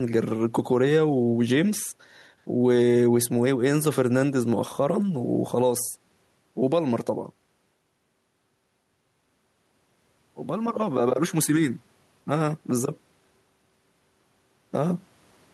غير كوكوريا وجيمس و... واسمه ايه وإنزو فرنانديز مؤخرا وخلاص وبالمر طبعا وبالمر اه بقى- بقالوش موسمين اه بالظبط اه